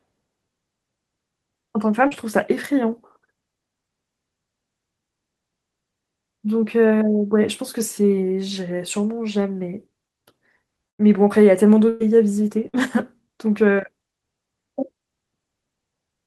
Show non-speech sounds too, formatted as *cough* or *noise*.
En tant que femme, je trouve ça effrayant. Donc, euh, ouais, je pense que c'est. J'irai sûrement jamais. Mais bon, après, il y a tellement d'autres pays à visiter. *laughs* Donc, euh,